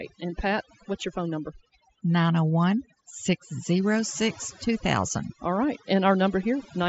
And Pat, what's your phone number? 901 606 2000. All right. And our number here,